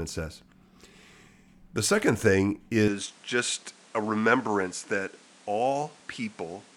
says. The second thing is just a remembrance that all people